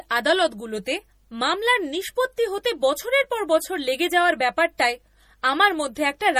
আদালতগুলোতে মামলার নিষ্পত্তি হতে বছরের পর বছর লেগে যাওয়ার ব্যাপারটায় আমার মধ্যে একটা